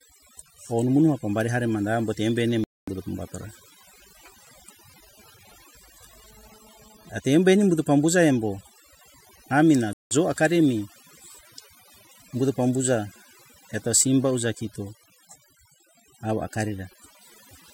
or numo nua pambare hare mandra ambote embene umbuto pambatora ate embeumbuto pambuja embo amina jo akaremi umbuto pambuja eto simbo uja kito awo akari ra